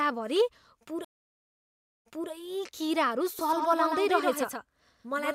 गमलाभरि पुरै किराहरू सल्बलाउँदै रहेछ। मलाई